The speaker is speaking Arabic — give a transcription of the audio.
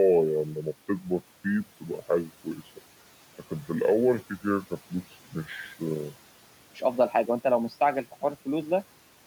اه يعني لما بتكبر فيه بتبقى حاجه كويسه لكن في الاول كده كده كفلوس مش مش افضل حاجه وانت لو مستعجل في حوار الفلوس ده